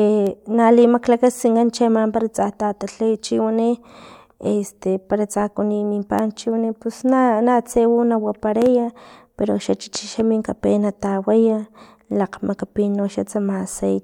na maklakaskinkan chiama para tsa tatalhay chiwani este para tsa kunini min pan chiwani pus na natse una waparay pero xa chichi xa minkape na tawaya na lakgmakapin tsama aceite.